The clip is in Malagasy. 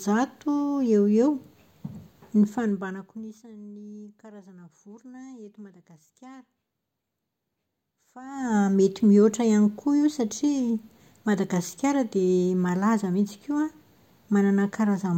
roanjato eo ho eo ny fanombanako ny isan'ny karazana vorona eto Madagasikara. Fa mety mihoatra ihany koa io satria Madagasikara dia malaza mihitsy koa manana